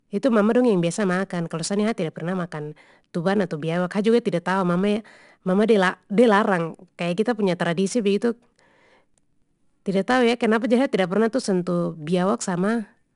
Itu mama dong yang biasa makan kalo sa ni sa tida pernah makan tuban atau biawak ha juga tida tahu mame-mama de la-de larang kaya kita punya tradisi begitu, tida tahu eh kenapa jadi ha tida pernah tu sentuh biawak sama